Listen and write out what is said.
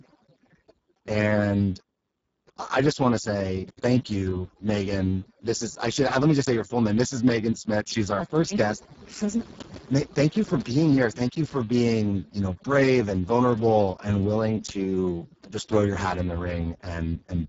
And I just want to say thank you, Meghan, this is, I should, uh, let me just say your full name. This is Meghan Smith. She's our first guest. Ma- thank you for being here. Thank you for being, you know, brave and vulnerable and willing to just throw your hat in the ring and and